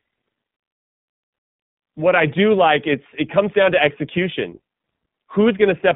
what I do like it's it comes down to execution who's going to step